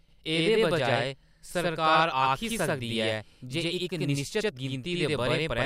एह्‌‌‌दे बजाए, सरकार आखी सकदी ऐ जे इक निश्चत गिनती दे बʼरें